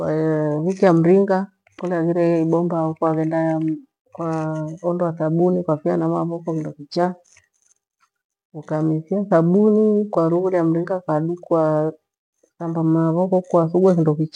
kwavikia miingi kole haghire bumba kwaghenda kwaondoa thabuni kwafia hena mavoko kindokicha, ukamifia thabuni kwonighiria mronga kadu kwa thamba mavoko kwathugua kindokicha